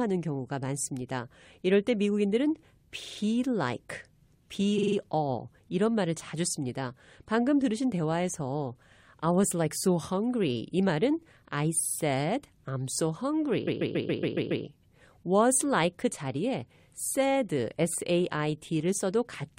경우가 많습니다. 이럴 때 미국인들은 be like, be a 이런 말을 자주 씁니다. 방금 들으신 대화에서 I was like so hungry 이 말은 I said I'm so hungry was like 자리에 sad, i s-a-i-d를 써도 같은